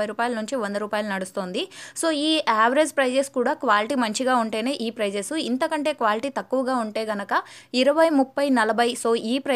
రూపాయల నుంచి వంద రూపాయలు నడుస్తుంది సో ఈ యావరేజ్ ప్రైజెస్ కూడా క్వాలిటీ మంచిగా ఉంటేనే ఈ ప్రైజెస్ ఇంతకంటే క్వాలిటీ తక్కువగా ఉంటే కనుక కనుక ఇరవై ముప్పై నలభై సో ఈ